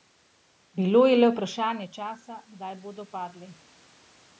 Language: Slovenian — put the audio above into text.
Bilo je le vprašanje časa, kdaj bodo padli.